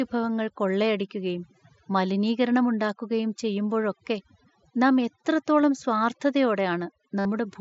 കൊള്ളയടിക്കുകയും മലിനീകരണം ഉണ്ടാക്കുകയും ചെയ്യുമ്പോളൊക്കെ നാം എത്രത്തോളം സ്വാർത്ഥതയോടെ ആണ് നമ്മുടെ